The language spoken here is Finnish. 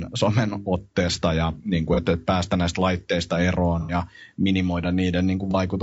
somen otteesta ja niin kuin, että päästä näistä laitteista eroon ja minimoida niiden niin kuin vaikutusta,